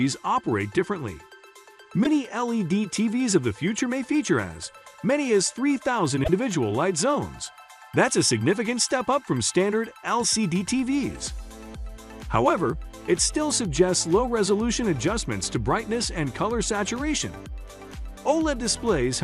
operate differently. Mini LED TVs of the future may feature as many as 3,000 individual light zones. That's a significant step up from standard LCD TVs. However, it still suggests low-resolution adjustments to brightness and color saturation. OLED displays